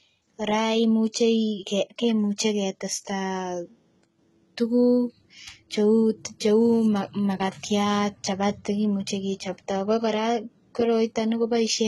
kora imuche kimuche ketesta tuguk cheu makatiat, chapati kimuche kechopto ako kora koroniton koboisien